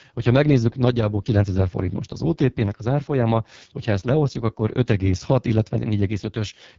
Hogyha megnézzük, nagyjából 9000 forint most az OTP-nek az árfolyama, hogyha ezt leosztjuk, akkor 5,6, illetve 4,5-ös